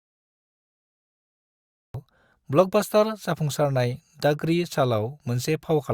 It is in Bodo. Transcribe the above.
इं ब्लकबस्टर जाफुंसारनाय दागड़ी चॉलआव मोनसे फाव